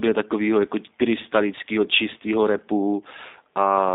takového jako krystalického čistého repu a